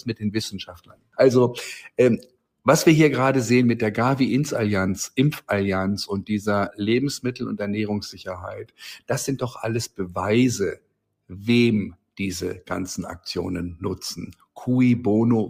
mit den Wissenschaftlern. Also, ähm, was wir hier gerade sehen mit der Gavi-Ins-Allianz, Impfallianz und dieser Lebensmittel- und Ernährungssicherheit, das sind doch alles Beweise, wem diese ganzen Aktionen nutzen. Cui bono,